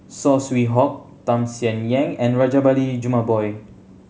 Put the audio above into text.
Saw Swee Hock Tham Sien Yen and Rajabali Jumabhoy